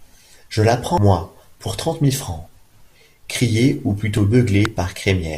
Je la prends, moi, pour trente mille francs! criés ou plutôt beuglés par Crémière.